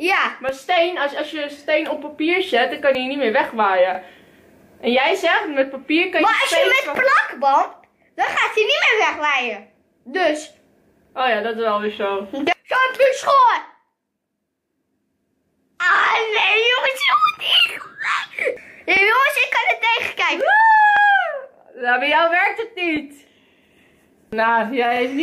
Ja. Maar steen, als, als je steen op papier zet, dan kan hij niet meer wegwaaien. En jij zegt, met papier kan je Maar als je met plakband, dan gaat hij niet meer wegwaaien. Dus. Oh ja, dat is wel weer zo. Zo'n buschoor! Ah nee, jongens, jongens, nee, jongens, ik kan het tegenkijken. Nou, bij jou werkt het niet. Nou, jij is niet